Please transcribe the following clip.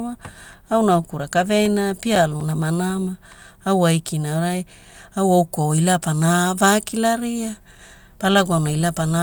wa au nauku rakaveaina pie alu namanama au aikina aurai au aukwaua ila pana vakilaria Palagu aonai ila pana